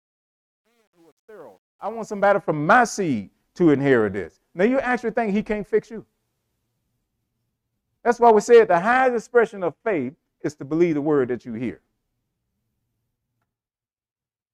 somebody for men who are sterile. I want somebody from my seed to inherit this. Now you actually think he can't fix you. That's why we said the highest expression of faith is to believe the word that you hear.